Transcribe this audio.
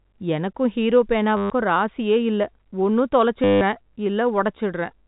எனக்கும் ஹீரோ பேனாவுக்கும் ராசியே இல்ல. ஒன்னு தொலைச்சிடறேன், இல்ல ஒடைச்சிடறேன்.